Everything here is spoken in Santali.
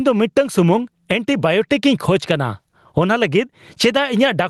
ᱫᱚ ᱢᱤᱫᱴᱟᱝ ᱥᱩᱢᱩᱝ ᱮᱱᱴᱤᱵᱟᱭᱚᱴᱤᱠᱼᱤᱧ ᱠᱷᱚᱪ ᱠᱟᱱᱟ ! ᱚᱱᱟ ᱞᱟᱹᱜᱤᱫ ᱪᱮᱫᱟᱜ ᱤᱧᱟᱜ